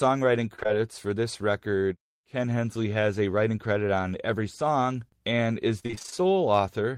songwriting credits for this record, Ken Hensley has a writing credit on every song and is the sole author